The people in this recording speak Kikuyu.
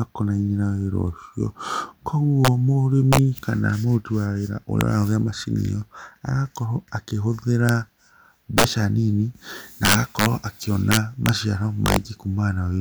makonainiĩ na wĩra ũcio, koguo mũrĩmi kana mũruti wa wĩra ũrĩa ũrahũthĩra macini ĩyo agakorwo akĩhũthĩra mbeca nini na agakorwo akĩona maciaro maingĩ kumana na wĩra